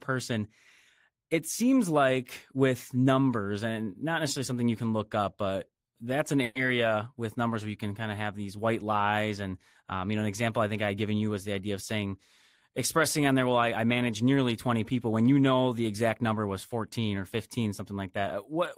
person. It seems like with numbers, and not necessarily something you can look up, but that's an area with numbers where you can kind of have these white lies. And, um, you know, an example I think I had given you was the idea of saying, expressing on there, well, I, I manage nearly 20 people when you know the exact number was 14 or 15, something like that. Uh, what